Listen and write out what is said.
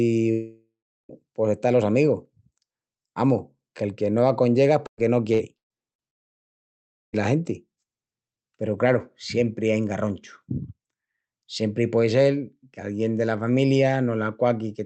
pos están los amigus. Amus, que'l que no aconllega es porque no quieri. la genti. Peru craru, siempri ain garronchus. Siempri puei sel que alguién dela familia no l'aquaqui que